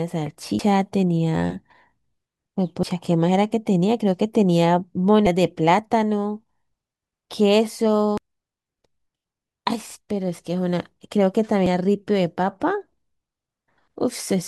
salchicha, tenía... Pues, pucha, ¿qué más era que tenía? Creo que tenía moneditas de plátano, queso. Ay, s- pero es que es una. Creo que también tenía ripio de papa. Uf, eso